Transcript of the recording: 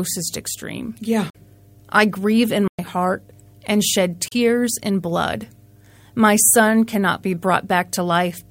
grossest extreme. Yeah. I grieve in my heart and shed tears and blood. My son cannot be brought back to life,